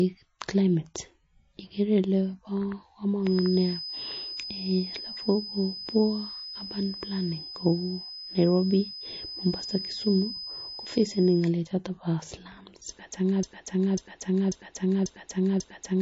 climate ikere ile bo komonut nia eeh alafu ko poor urban planning kou Nairobi, Mombasa Kisumu kofeseni ngalek choton bo slams kachanga